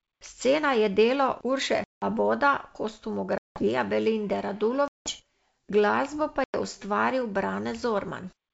Scena je delo Urše Laboda, kostumografija Belinde Radulović, glasbo pa je ustvaril Brane Zorman.